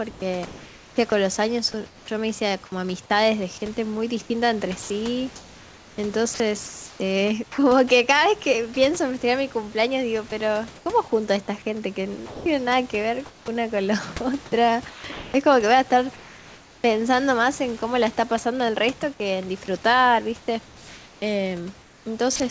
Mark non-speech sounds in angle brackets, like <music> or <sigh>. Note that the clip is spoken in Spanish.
porque, viste, con los años un- yo me hice como amistades de gente muy distinta entre sí. Entonces, eh, <laughs> como que cada vez que pienso en festejar mi cumpleaños, digo, pero ¿cómo junto a esta gente que no tiene nada que ver una con la <laughs> otra? Es como que voy a estar pensando más en cómo la está pasando el resto que en disfrutar, ¿viste? Em, entonces,